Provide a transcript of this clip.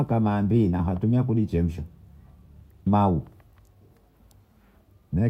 mwaka Mara mbili nitatumia kuchemsha limau